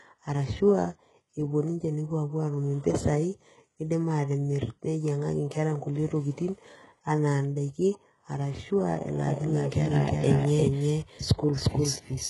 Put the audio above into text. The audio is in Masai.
arashu epuo ninche nepuo apuo atum mpisai dim aatimir ninyiangaki nkera nkulie tokitin anaa idaikin ashu, wlaakinye nkera enye school fees